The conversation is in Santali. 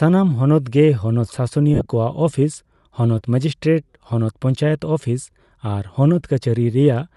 ᱥᱟᱱᱟᱢ ᱦᱚᱱᱚᱛ ᱜᱮ ᱦᱚᱱᱚᱛ ᱥᱟᱥᱚᱱᱤᱭᱟᱹ ᱠᱚᱣᱟᱜ ᱟᱹᱯᱤᱥ, ᱦᱚᱱᱚᱛ ᱢᱮᱡᱤᱥᱴᱨᱮᱴ, ᱦᱚᱱᱚᱛ ᱯᱚᱧᱪᱟᱭᱮᱛ ᱟᱹᱯᱤᱥ ᱟᱨ ᱦᱚᱱᱚᱛ ᱠᱟᱹᱪᱷᱟᱹᱨᱤ ᱨᱮᱭᱟᱜ